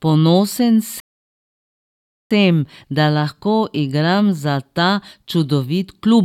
Ponosen sem, da lahko igram za ta čudovit klub.